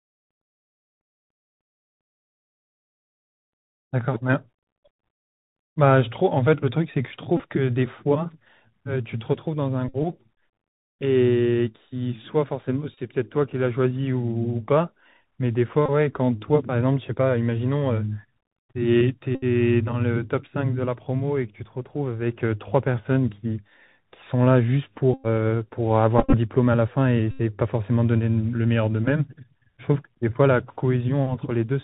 D'accord. mais- bah, je trouve, en fait, le truc, c'est que je trouve que des fois, euh, tu te retrouves dans un groupe et qui soit forcément, c'est peut-être toi qui l'as choisi ou, ou pas, mais des fois, ouais, quand toi, par exemple, je sais pas, imaginons. t'es, t'es dans le top 5 de la promo et que tu te retrouves avec euh, trois personnes qui, qui sont là juste pour, euh, pour avoir le diplôme à la fin et c'est pas forcément donner le meilleur d'eux-mêmes. Je trouve que des fois, la cohésion entre les deux,